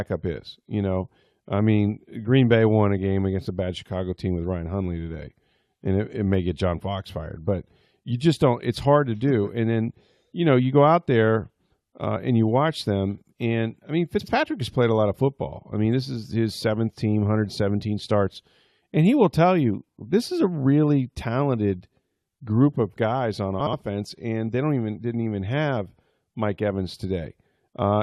backup is, you know, I mean, Green Bay won a game against a bad Chicago team with Ryan Hundley today, and it, it may get John Fox fired, but you just don't. It's hard to do, and then you know you go out there uh, and you watch them, and I mean Fitzpatrick has played a lot of football. I mean this is his seventh team, 117 starts, and he will tell you this is a really talented group of guys on offense, and they don't even didn't even have Mike Evans today. Uh,